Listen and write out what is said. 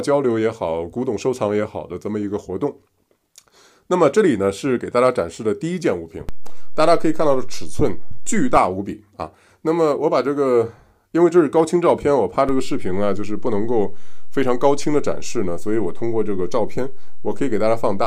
交流也好，古董收藏也好的这么一个活动。那么，这里呢是给大家展示的第一件物品，大家可以看到的尺寸巨大无比啊。那么，我把这个，因为这是高清照片，我拍这个视频啊，就是不能够。非常高清的展示呢，所以我通过这个照片，我可以给大家放大。